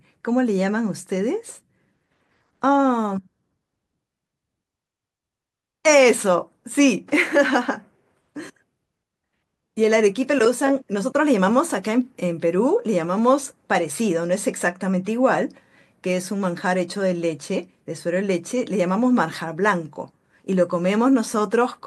¿Cómo le llaman ustedes? Oh, eso, sí. Y el arequipe lo usan, nosotros le llamamos acá en, en Perú, le llamamos parecido, no es exactamente igual, que es un manjar hecho de leche, de suero de leche, le llamamos manjar blanco. Y lo comemos nosotros